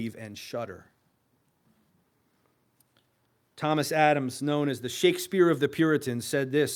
and shudder. Thomas Adams, known as the Shakespeare of the Puritans, said this